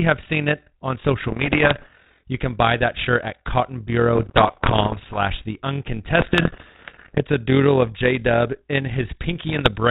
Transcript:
have seen it on social media. You can buy that shirt at cottonbureau.com slash the uncontested. It's a doodle of J Dub in his pinky in the brain